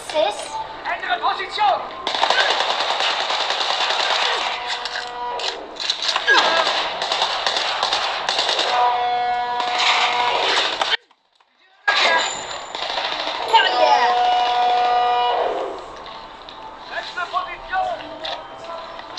sis. position.